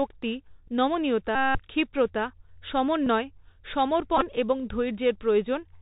শক্তি, নমনীয়তা, ক্ষিপ্রতা, সমন্বয়, সমর্পণ এবং ধৈর্যের প্রয়োজন